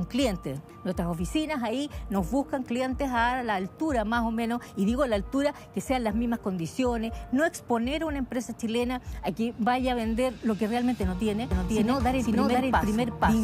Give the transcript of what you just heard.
clientes. Nuestras oficinas ahí nos buscan clientes a la altura más o menos, y digo a la altura que sean las mismas condiciones, no exponer a una empresa chilena a que vaya a vender lo que realmente no tiene, sino dar el primer paso,